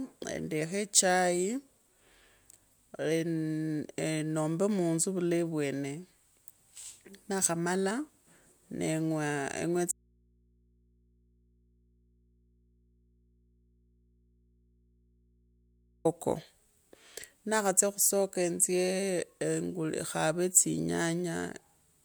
nendekha echai, mm eekombe munzu valei vwene, nnakhamala nengwa engwetsanga khusoko, nnakhatsya khusoko enzyee engule ekhave tsi nynya,